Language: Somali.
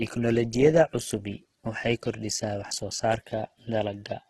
Tiknoolajiyada cusubi waxay kordhisaa wax soo saarka dalagga.